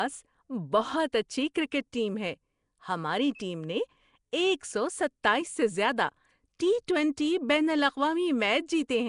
پاس بہت اچھی cricket team ہے۔ ہماری ٹیم نے ایک سو ستائیس سے زیادہ ٹی ٹونٹی بین الاقوامی میچ جیتے